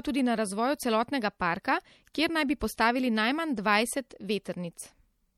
tudi na razvoju celotnega parka, kjer naj bi postavili najmanj dvajset vetrnic.